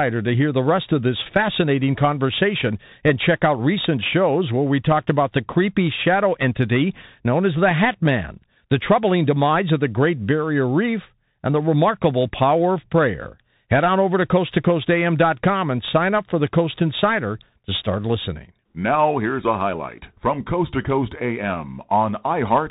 to hear the rest of this fascinating conversation and check out recent shows where we talked about the creepy shadow entity known as the Hat Man, the troubling demise of the Great Barrier Reef, and the remarkable power of prayer. Head on over to coasttocoastam.com and sign up for the Coast Insider to start listening. Now, here's a highlight from Coast to Coast AM on